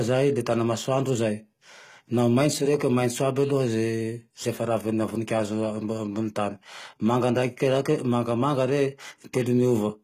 zay, dia tanamasoandro zay, naho maintso reke, maintso iaby aloha zee, ze fa ravina vonikazo ambony tane, manga ndraiky raike mangamaga re telo miova.